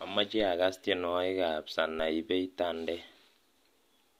amoche agas tienwogik ab sanaipei tande